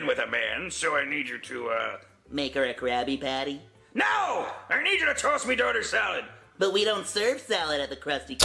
with a man, so I need you to, uh... Make her a Krabby Patty? No! I need you to toss me daughter salad! But we don't serve salad at the Krusty